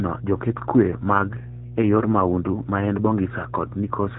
joketh kwe mag e yor maundu ma en Bongisa kod Nisoke